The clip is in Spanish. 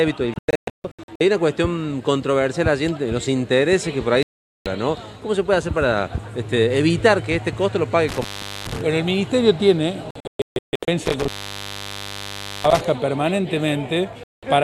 débito y el crédito. Y hay una cuestión controversial allí en los intereses que por ahí cobran, ¿no? ¿Cómo se puede hacer para este, evitar que este costo lo pague Bueno, el Ministerio tiene Defensa permanentemente para